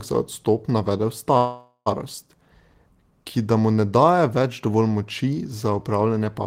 za odstop navedel starost, ki da mu ne daje več dovolj moči za opravljanje